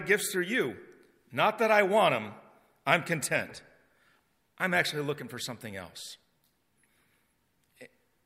gifts through you. Not that I want them, I'm content. I'm actually looking for something else.